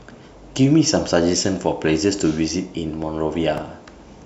Give Me Some suggestions For Places to visit in Monrovia